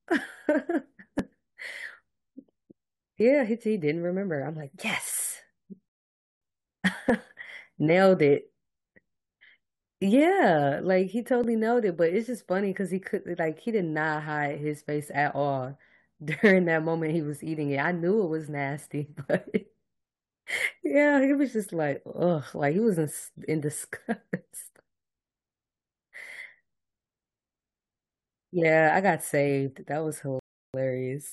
Yeah, he, he didn't remember. I'm like, yes, nailed it. Yeah, like he totally nailed it, but it's just funny because he could like he did not hide his face at all during that moment he was eating it. I knew it was nasty, but yeah, he was just like, ugh, like he was in, s- in disgust. Yeah, I got saved. That was hilarious.